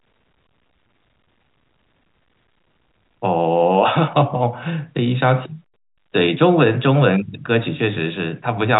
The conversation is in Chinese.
哦，这一烧情，对，中文中文歌曲确实是，它不像